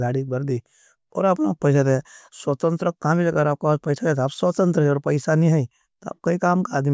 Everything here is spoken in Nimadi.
भरदी तो बढ़िया वरना आपण केई काम का आदमी